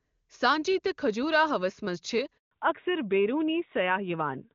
سانچی تہٕ کھجوراہوَس منٛز چھِ اکثر بیرونی سیاح یِوان۔